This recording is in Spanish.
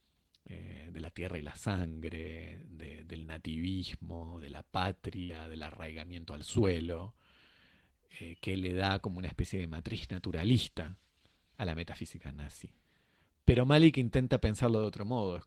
eh, de la tierra y la sangre, del nativismo, de la patria, del arraigamiento al suelo, eh, que le da como una especie de matriz naturalista a la metafísica nazi. Pero Malik intenta pensarlo de otro modo, es